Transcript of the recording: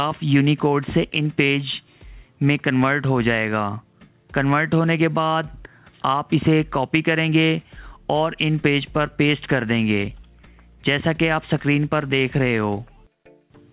Unicode से इन page में convert हो जाएगा कन्वर्ट होने के बाद आप इसे कॉपी करेंगे और इन पेज पर पेस्ट कर देंगे जैसा कि आप स्क्रीन पर देख रहे हो